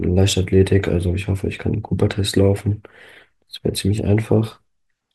Leichtathletik. Also ich hoffe, ich kann den Cooper-Test laufen. Das wäre ziemlich einfach.